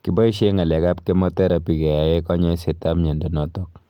kipoishe ngalekap chemotherapy keae kanyaiset ap mnyondo ndonot